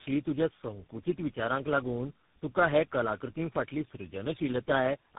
तुज्या संकुचित विचारांक लागून तुकां हे कलाकृतींफाटली सृजनशीलताय